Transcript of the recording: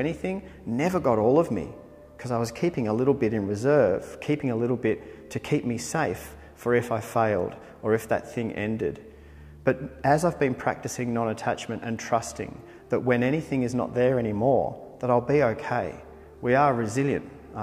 anything never got all of me because I was keeping a little bit in reserve, keeping a little bit to keep me safe for if I failed or if that thing ended. But as I've been practicing non attachment and trusting that when anything is not there anymore, that I'll be okay. We are resilient,